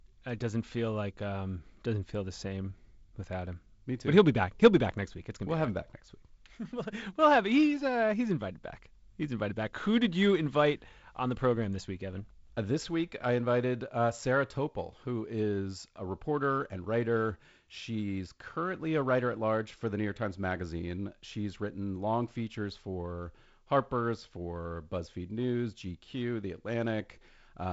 It doesn't feel like, um, doesn't feel the same without him. Me too. But he'll be back. He'll be back next week. It's gonna. We'll have him back next week. we'll have. He's uh, he's invited back. He's invited back. Who did you invite on the program this week, Evan? Uh, this week, I invited uh, Sarah Topol, who is a reporter and writer. She's currently a writer at large for the New York Times Magazine. She's written long features for Harper's, for BuzzFeed News, GQ, The Atlantic.